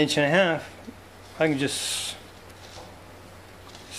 inch and a half I can just